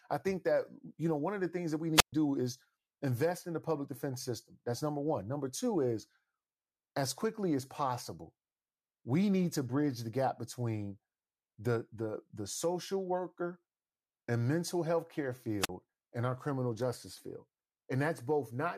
I think that you know one of the things that we need do is invest in the public defense system. That's number 1. Number 2 is as quickly as possible. We need to bridge the gap between the the the social worker and mental health care field and our criminal justice field. And that's both not